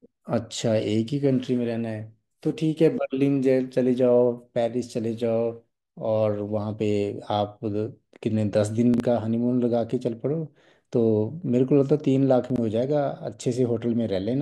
अच्छा एक ही कंट्री में रहना है तो ठीक है बर्लिन जे- चले जाओ पेरिस चले जाओ और वहाँ पे आप उधर कितने दस दिन का हनीमून लगा के चल पड़ो तो मेरे को लगता है तीन लाख में हो जाएगा अच्छे से होटल में रह लेना